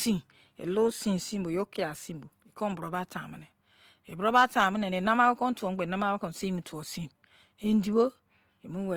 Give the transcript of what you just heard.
sein yei lou sein sinbo yei okiya sin yei buroma tamune yei buro ma tamunerie yei nima kai ki tuwanine sei kon aki seimo tuwu sin. Indi bo emine